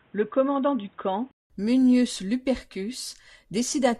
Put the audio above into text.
le commandant du camp, Munius Lupercus, décida-t-il